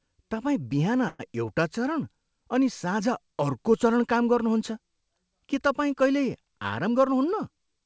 तपाईँ बिहान एउटा चरण अनि साँझ अर्को चरण काम गर्नुहुन्छ! के तपाईँ कहिल्यै आराम गर्नुहुन्न?